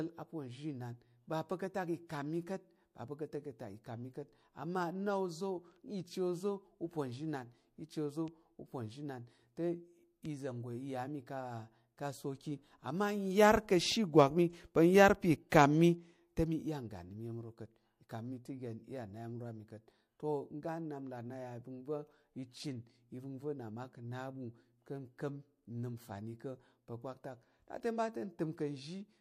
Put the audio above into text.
aponzhinan ɓa pa̱ ka̱ tak ikam na ka̱t ɓa pa̱ ka̱ atak i kam ka̱t ama. Nna oza̱ nyi chi oza̱ uponzhinan oza̱ nyi chi uponzhinan te iza̱ nggo iya ami ka̱ so ka̱ ama yar ka̱ she igwak wo iya̱m ro ka̱t ikam mi te i iya na yam ro a mi ka̱t to ngga nnap la nal vəngva̱ ichen ivəngva̱ na ma ka̱ na ɓu ka̱ kam nəm nfani ko pa̱ kpaktak na ta byet n təm ka̱ nzhi.